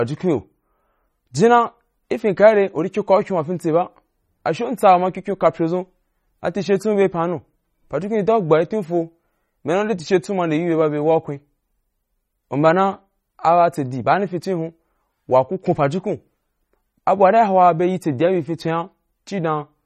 pajukun yo. Jina gi fyinka gire u ri kyon ka’u kyon wa fitse ba asho ntsa uma yi kyon kyon dʒun kapyo zo a tishe tsun bye pa nu, pajukun rí tin’u fo pajukun ri da’u gba, a tishe tsun ma yi’ù bye ba, bye ta u’u fo bye waù kwe, u mbya na, ba tsedi ba ni gi fin tswo hun wa ku kun pajukun, a bu wa ri wa huan wa bye yi tsedu yi fin tsu’n a ci na